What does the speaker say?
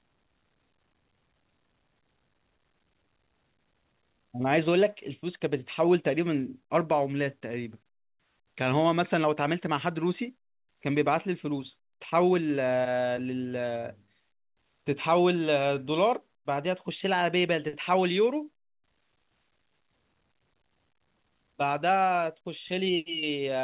انا عايز اقول لك الفلوس كانت بتتحول تقريبا اربع عملات تقريبا كان هو مثلا لو اتعاملت مع حد روسي كان بيبعت لي الفلوس تتحول آه، لل تتحول آه، دولار بعدها تخش لها على باي بال تتحول يورو بعدها تخش لي